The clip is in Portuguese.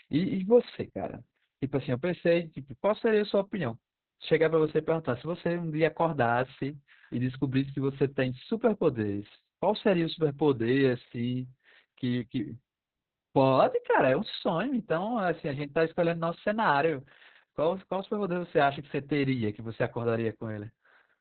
E, e você, cara? Tipo assim, eu pensei, tipo, qual seria a sua opinião? Chegar pra você e perguntar, se você um dia acordasse e descobrisse que você tem superpoderes, qual seria o superpoder assim que, que... Pode, cara, é um sonho. Então, assim, a gente tá escolhendo nosso cenário. Qual, qual superpoder você acha que você teria, que você acordaria com ele?